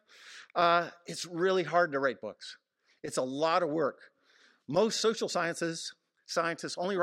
Uh, it's really hard to write books, it's a lot of work. Most social sciences scientists only